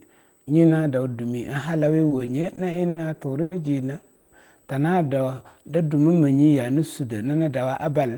nyina dau dumeh a halauyawaye eing na turi jineh tana dau a dumimanye yaa nii sudde nani dawa a bal